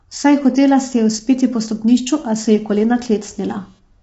Vsaj hotela se je vzpeti po stopnišču, a so ji kolena klecnila.